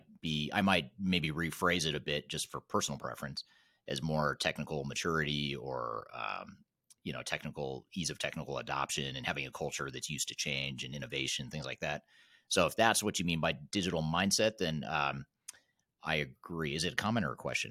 be I might maybe rephrase it a bit just for personal preference as more technical maturity or um, you know technical ease of technical adoption and having a culture that's used to change and innovation things like that so if that's what you mean by digital mindset, then um, I agree. Is it a comment or a question?